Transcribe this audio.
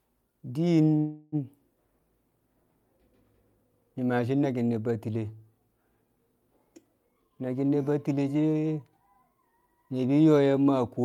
Di̱n mi̱ maashi̱ naki̱n ne̱ Batile̱, nakin ne̱ Batile she̱ ni̱bi̱ yo̱o̱ ye̱ maa